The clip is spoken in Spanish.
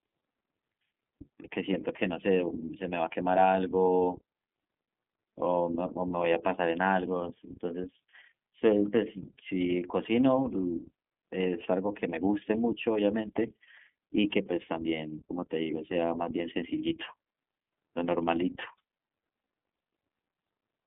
porque siento que, no sé, se me va a quemar algo o me, o me voy a pasar en algo. Entonces, se- pues si cocino, l- es algo que me guste mucho, obviamente, y que pues también, como te digo, sea más bien sencillito, lo normalito.